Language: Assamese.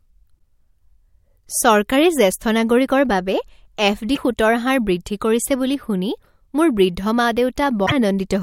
চৰকাৰে জ্যেষ্ঠ নাগৰিকৰ বাবে এফ ডি সুতৰ হাৰ বৃদ্ধি কৰিছে বুলি শুনি মোৰ বৃদ্ধ মা দেউতা বৰ আনন্দিত